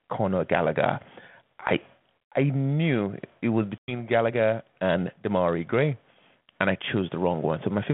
Conor Gallagher. I I knew it was between Gallagher and Demarai Gray, and I chose the wrong one. So my